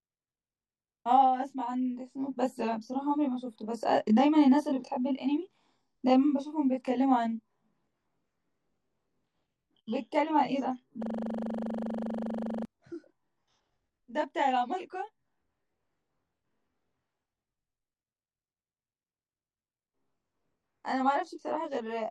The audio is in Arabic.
اه اسمع عن ديث نوت بس بصراحه عمري ما شفته بس دايما الناس اللي بتحب الانمي دايما بشوفهم بيتكلموا عنه بيتكلم عن ايه ده ده ده بتاع العمالقه انا ما اعرفش بصراحه غير